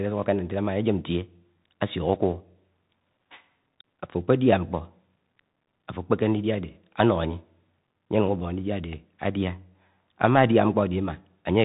asuk akana ntele, ama aye Jem ntie Asuók akubo. Ato akpedia nkpo, afokpeke ndidiu ade ano aye, aye, anu Ubo ndidia ádé ádiá Amadia nkpo ade Iman̄, ayé